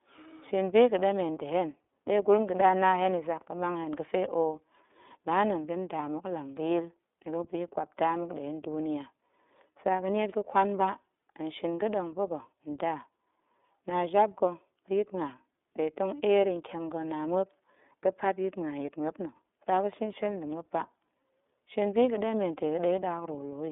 shin bi ga̱ɗemen nda̱ hen ɗe gurum ga̱ɗa na hen yi zak, ga̱mang hen ga̱fe oh laa nna̱ ga̱n nda muk nlang ga̱yil, ni ga̱ biƙwapda muk nɗe nduniya, tsa ga̱niet ga̱kwan ba hen shin ga̱ɗong pa̱ ga̱ nda, na jap ga̱ ga̱ yitmua nɗe tong eer yi ntiem ga̱ na muop ga̱pat yitmua nyit muop, tsa ga̱shin shiel nda̱ muop ba, shin biga̱ɗemen dega̱ ɗe ɗa ga̱ru lu